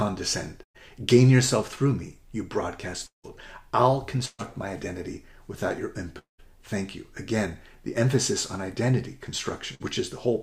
condescend. Gain yourself through me, you broadcast world. I'll construct my identity without your input. Thank you. Again, the emphasis on identity construction, which is the whole